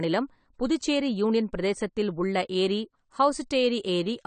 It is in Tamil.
மாநிலம், புதுச்சேரி யூனியன் பிரதேசத்தில் உள்ள ஏரி ஹௌசுட்டேரி ஏரி